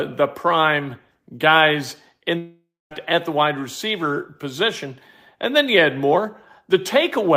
the prime guys in at the wide receiver position. And then you had more. The takeaway